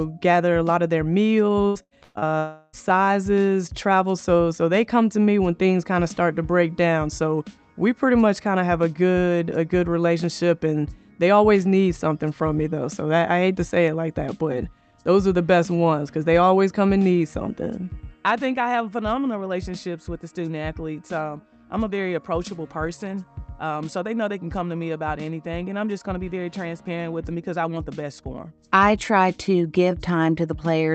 gather a lot of their meals, uh, sizes, travel. So so they come to me when things kind of start to break down. So we pretty much kind of have a good a good relationship and they always need something from me though so that, i hate to say it like that but those are the best ones because they always come and need something i think i have phenomenal relationships with the student athletes um, i'm a very approachable person um, so they know they can come to me about anything and i'm just going to be very transparent with them because i want the best for them i try to give time to the players